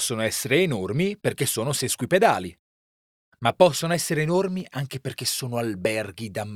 possono essere enormi perché sono sesquipedali, ma possono essere enormi anche perché sono alberghi da